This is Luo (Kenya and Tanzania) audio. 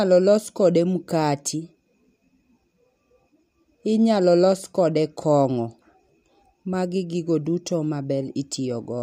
los kode mkati, inyalo los kode kong'o. Magi gigo duto ma bel itiyo